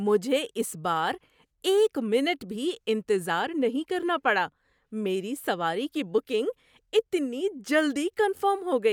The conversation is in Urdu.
مجھے اس بار ایک منٹ بھی انتظار نہیں کرنا پڑا۔ میری سواری کی بکنگ اتنی جلدی کنفرم ہو